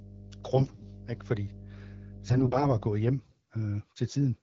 krum, ikke? Fordi hvis han nu bare var gået hjem øh, til tiden,